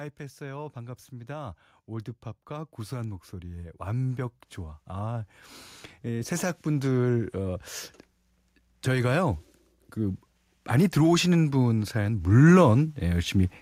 가입했어요. 반갑습니다. 올드팝과 구수한 목소리의 완벽 조화. 아, 예, 새싹 분들 어, 저희가요. 그 많이 들어오시는 분 사연 물론 예, 열심히